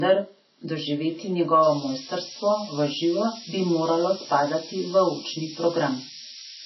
doživeti njegovo mojstrstvo v živo bi moralo spadati v učni program.